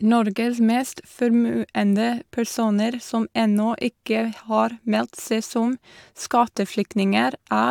Norges mest formuende personer, som ennå ikke har meldt seg som skatteflyktninger,